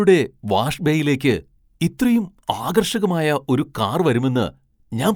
wash ബേയിലേക്ക് ഇത്രയും ആകർഷകമായ ഒരു കാർ വരുമെന്ന് ഞാൻ